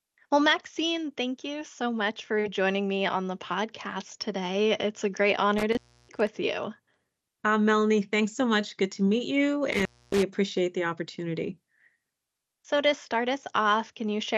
Well, Maxine, thank you so much for joining me on the podcast today. It's a great honor with you. Uh, Melanie, thanks so much. Good to meet you and appreciate the opportunity. So, to start us off, can you share